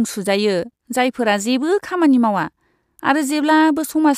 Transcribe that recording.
सुजायो, जायफोरा जेबो खामानि मावा आरो जेब्लाबो समाजनि